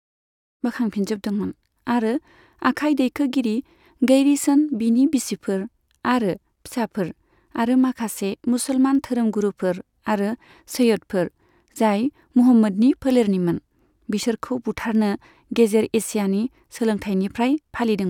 जानायखौ बोखांफिनजोबदोंमोन आरो आखाइ दैखोगिरि गैरीसन, बिनि बिसिफोर आरो फिसाफोर, आरो माखासे मुसलमान धोरोमगुरुफोर आरो सैयदफोर, जाय मुहम्मदनि फोलेरनिमोन, बिसोरखौ बुथारनो गेजेर एसियानि सोलोंथायनिफ्राय फालिदोंमोन।